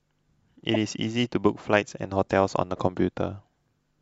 it is easy to book flights and hotels on the computer